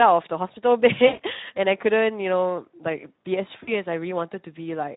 out of the hospital bed and I couldn't you know like be as free as I really wanted to be like